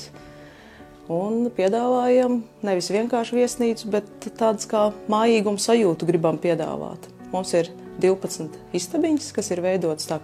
un piedāvājam nevis vienkārši viesnīcu, bet tādas kā mājīgumu sajūtu gribam piedāvāt. Mums ir 12 istabiņas, kas ir veidotas tā